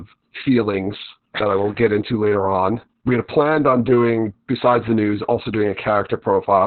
feelings that I will get into later on. We had planned on doing, besides the news, also doing a character profile,